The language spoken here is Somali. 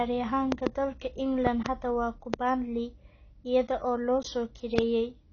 Ciyaaryahankaa dalka England hadda waa ku Burnley iyada oo la soo kirayray.